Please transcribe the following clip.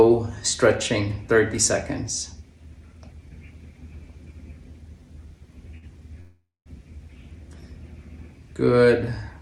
stretching, 30 seconds. Good.